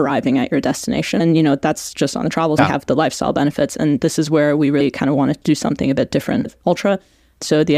arriving at your destination. then, you know, that's just on the travel yeah. we have the lifestyle benefits. And this is where we really kind of want to do something a bit different with Ultra. So the